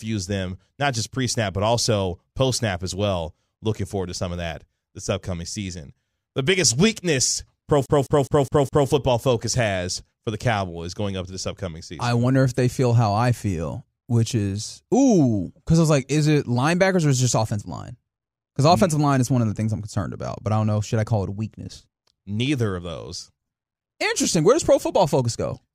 confuse them, not just pre snap, but also post snap as well. Looking forward to some of that this upcoming season. The biggest weakness Pro Football Focus has for the Cowboys going up to this upcoming season. I wonder if they feel how I feel, which is, ooh, because I was like, is it linebackers or is it just offensive line? Because mm-hmm. offensive mm. line is one of the things I'm concerned about, but I don't know, should I call it weakness? Neither of those. Interesting. Where does Pro Football Focus go?